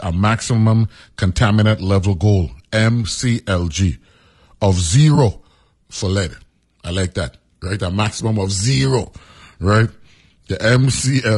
a maximum contaminant level goal (MCLG) of zero for lead. I like that, right? A maximum of zero, right? The MCLG